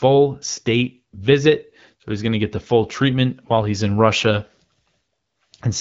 full state visit. So, he's going to get the full treatment while he's in Russia. And